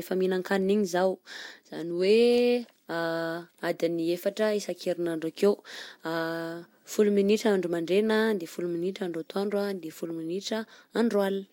refa mihinan-kagnina igny zaho, izany oe adin'ny efatra isak'erinandeo akeo, folo minitra andro mandregna, de folo minitra andro atoandro, de folo minitra andro alina.